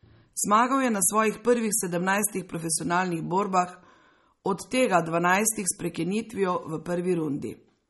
Zmagal je na svojih prvih sedemnajstih profesionalnih borbah, od tega dvanajstih s prekinitvijo v prvi rundi.